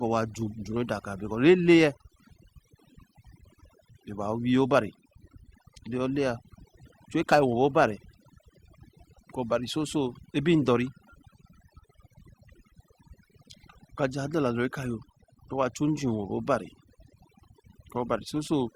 ro ba dor